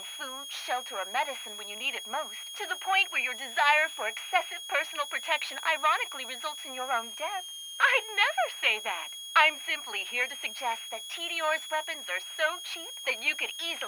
food, shelter, or medicine when you need it most, to the point where your desire for excessive personal protection ironically results in your own death. I'd never say that. I'm simply here to suggest that Tediore's weapons are so cheap that you could easily